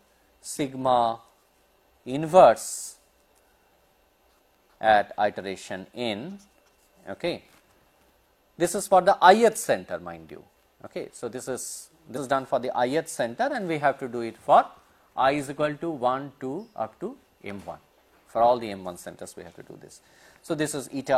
sigma inverse at iteration n. Okay. This is for the ith center mind you. Okay. So, this is is done for the ith center and we have to do it for i is equal to 1, 2 up to m 1 for all the m 1 centers we have to do this. So, this is eta